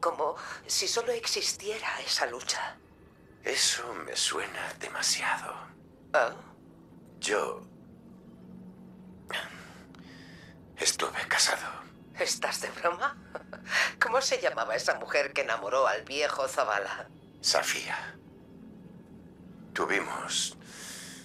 como si solo existiera esa lucha. Eso me suena demasiado. ¿Ah? Yo... Estuve casado. ¿Estás de broma? ¿Cómo se llamaba esa mujer que enamoró al viejo Zavala? Safía. Tuvimos